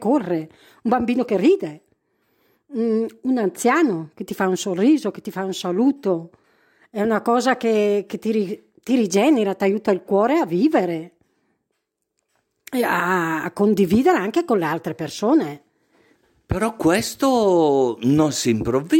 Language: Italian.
corre, un bambino che ride, un, mm, un anziano che ti fa un sorriso, che ti fa un saluto, è una cosa che, che ti, ti rigenera, ti aiuta il cuore a vivere, a, a condividere anche con le altre persone. Però questo non si improvvisa,